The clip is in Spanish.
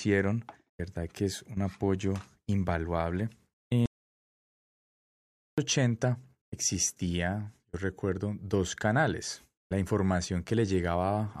hicieron. verdad que es un apoyo invaluable. 80 existía, yo recuerdo, dos canales la información que le llegaba a